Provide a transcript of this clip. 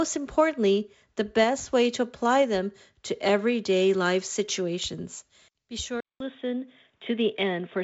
importantly, the best way to apply them to everyday life situations. Be sure to listen to the end for